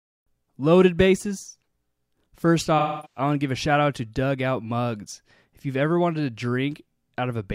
loaded bases. First I want to give a shout out to Dugout Mugs. If you've ever wanted to drink out of a